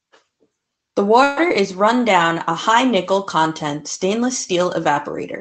The water is run down a high nickel content stainless steel evaporator.